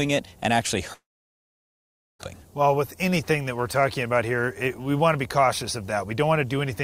it and actually hurting helping. Well, with anything that we're talking about here, it, we want to be cautious of that. We don't want to do anything